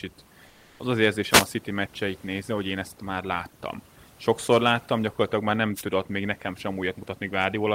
kicsit az az érzésem a City meccseit nézve, hogy én ezt már láttam. Sokszor láttam, gyakorlatilag már nem tudott még nekem sem újat mutatni Guardiola,